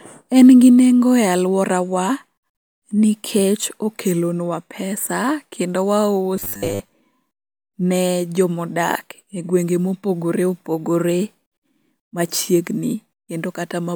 En gi nengo e alworawa, nikech okelonwa pesa kendo wause ne jomodak e gwenge mopogore opogore machiegni kendo kata